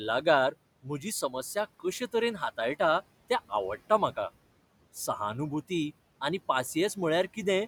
सल्लागार म्हजी समस्या कशेतरेन हाताळटा तें आवडटा म्हाका. सहानुभूती आनी पासिंयेंस म्हळ्यार कितें